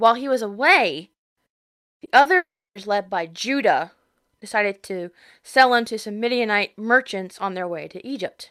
while he was away, the other led by Judah, decided to sell him to some Midianite merchants on their way to Egypt.